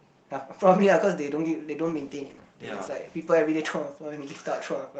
ya probably ah cause they don't give they don't maintain it ah they just like people everyday throw on the floor and lift up throw on the floor